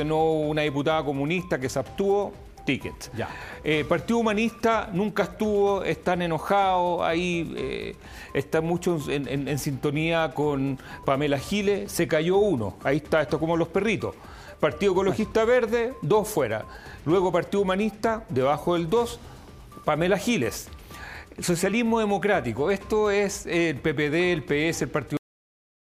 una diputada comunista que se abstuvo. Ticket. Eh, Partido Humanista nunca estuvo, están enojados, ahí eh, están mucho en, sintonía con Pamela Giles, se cayó uno, ahí está, esto como los perritos. Partido Ecologista Verde, dos fuera. Luego Partido Humanista, debajo del dos, Pamela Giles socialismo democrático, esto es el PPD, el PS, el Partido